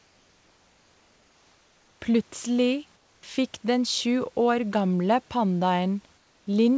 Plutselig fikk den sju år gamle pandaen Lin